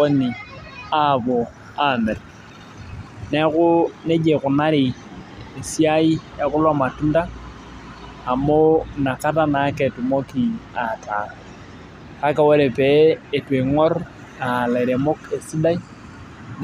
sokoni aapuo Aamir. neeku nejia eikunari esiai ekulo matunda amu inakata naa ake etumoki aataa. kake ore pee eitu eing'or ilairemok esidai